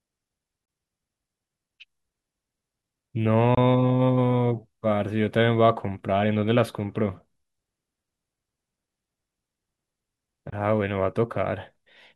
No, parce, yo también voy a comprar. ¿En dónde las compro? Ah, bueno, va a tocar.